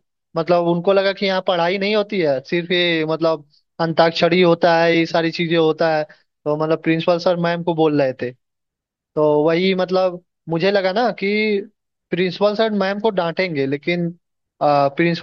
मतलब उनको लगा कि यहाँ पढ़ाई नहीं होती है सिर्फ ये मतलब अंताक्षरी होता है ये सारी चीजें होता है तो मतलब प्रिंसिपल सर मैम को बोल रहे थे तो वही मतलब मुझे लगा ना कि प्रिंसिपल सर मैम को डांटेंगे लेकिन प्रिंसिपल